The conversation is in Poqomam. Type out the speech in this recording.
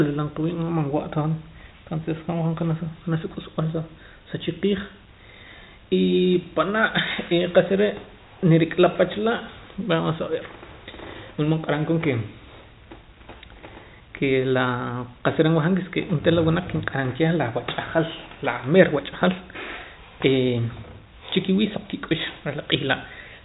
ch'ululan qa wiib' man wa'ta han entonces han wajaam sa sa k'uxb'al sa chiqiij y panaa' qa'sa re' nirik'a la pach laa' vamos a ver wulmood q'aram koon ke kee la qa'sa re' wajaam es ke onteera la wunaq nq'aram keh la wach'ajal la meer wach'ajal ee chikii' wii' suq kik'ux la q'iij laa'